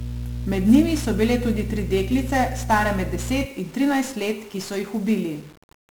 Med njimi so bile tudi tri deklice, stare med deset in trinajst let, ki so jih ubili.